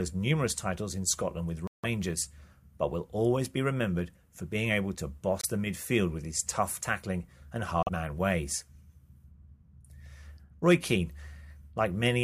as numerous titles in Scotland with Rangers, but will always be remembered for being able to boss the midfield with his tough tackling and hard man ways. Roy Keane. Like many